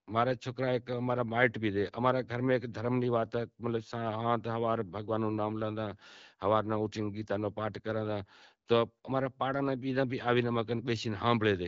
اوٹھے بھگوان نو نام لیاں تا گیتا نو پاٹھ کراں تا اماں را باڑاں بھیگا بیزا بیشے ہانبھڑیں تا